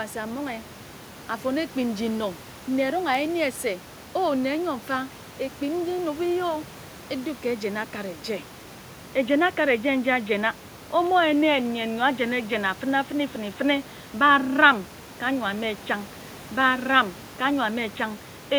obhasi a monghe a fon ekpin nji no, nne erong a yen se o nne nyo nfa ekpin nji enob ye e du ka ejen akat eje. Ejen kat eje nji jena omo yen ye nne nyo a jena ejen a fəna fəne fəne baram ka nnyo ame chang baram ka nnyo ame chang.